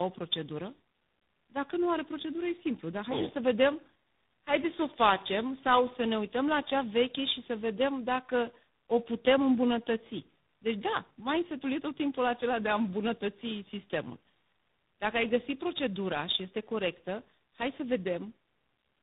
o procedură? Dacă nu are procedură, e simplu, dar haideți oh. să vedem, haideți să o facem sau să ne uităm la cea veche și să vedem dacă o putem îmbunătăți. Deci da, mai ul e tot timpul acela de a îmbunătăți sistemul. Dacă ai găsit procedura și este corectă, hai să vedem